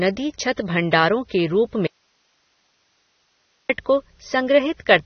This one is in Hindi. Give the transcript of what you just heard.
नदी छत भंडारों के रूप को संग्रहीत करता